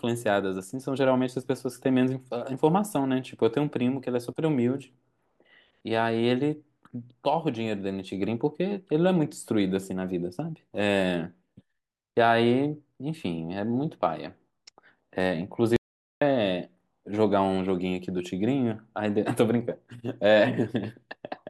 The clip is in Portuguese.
influenciadas assim são geralmente as pessoas que têm menos inf- ah, informação, né? Tipo, eu tenho um primo que ele é super humilde e aí ele torra o dinheiro dele no Tigrinho porque ele não é muito instruído assim na vida, sabe? É, e aí, enfim, é muito paia. É, inclusive, até jogar um joguinho aqui do Tigrinho. Ai, de- tô brincando. É,